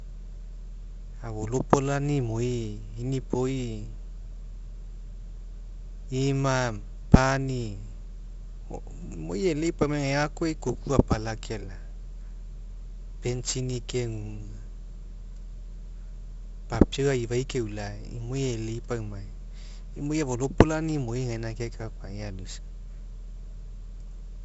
afolopolanii iomi inipoi ima pani imoi e'elei paumai gakoa kuku apala kela'a pentsink kegunii papiau aifai keulai imoi gaina kekapa aloisa